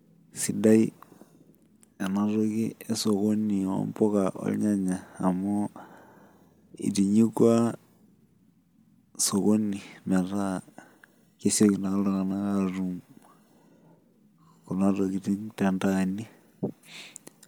sidai enatoki esokoni oo impuka amu itinyikua sokoni metaa kesioki naa iltung'anak atum kuna tokitin